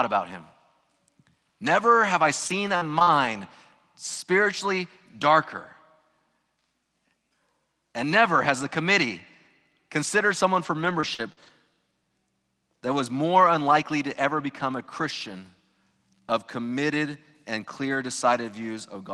about him. Never have I seen a mind spiritually darker. And never has the committee considered someone for membership that was more unlikely to ever become a Christian of committed and clear, decided views of